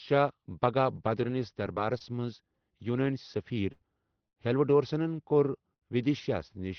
بادشاہ بھگا بھدرنِس دربارس منٛز یوٗنٲنۍ سٔفیٖر ہیلیوڈورسن کوٚر ودیشایہ نِش